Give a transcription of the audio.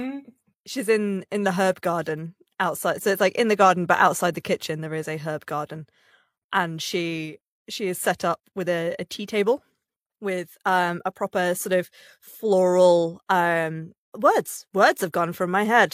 She's in in the herb garden outside, so it's like in the garden, but outside the kitchen there is a herb garden, and she she is set up with a, a tea table with um, a proper sort of floral um, words. Words have gone from my head.